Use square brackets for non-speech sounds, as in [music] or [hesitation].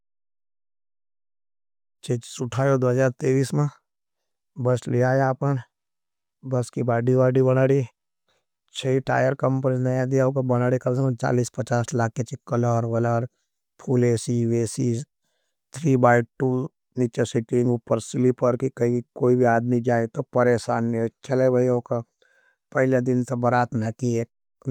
ले आया। अपने बस की बाड़ी-बाड़ी बनाड़ी, [hesitation] छः टायर कंपरस नए दिया। उका बनाड़ी कल से चालीस पचास लाके चीक खलाओर बनाड़ी, फूल एसी, वेसी, त्री बाई टू, निचा सिट्रिंग, उपर सिलिपर की, कोई कोई बाद नहीं जाए। आपका तो ज़ाजा तेगीष में वाश लेएा। चे च्छ तवाजा तेगीष मा बश लेएा आपन बश की बादिवादि वनाडी चेई तायर कमपर्र्ज [hesitation] नहीं आदी